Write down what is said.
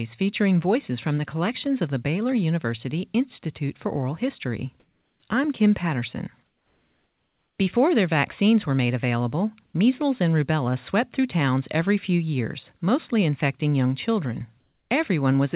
featuring voices from the collections of the Baylor University Institute for Oral History. I'm Kim Patterson. Before their vaccines were made available, measles and rubella swept through towns every few years, mostly infecting young children. Everyone was